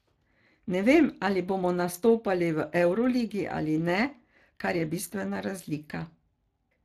Ne vem, ali bomo nastopali v evroligi ali ne, kar je bistvena razlika.